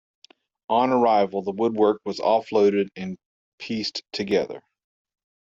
On arrival, the woodwork was offloaded and pieced together.